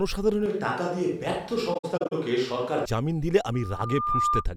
জনসাধারণের টাকা দিয়ে ব্যর্থ সংস্থাগুলোকে সরকার জামিন দিলে আমি রাগে ফুঁসতে থাকি।